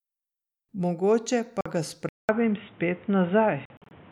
Mogoče pa ga spravim spet nazaj ...